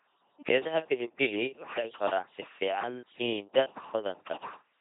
Geedaha pilipili waxay koraan si fiican ciidda hodanka ah.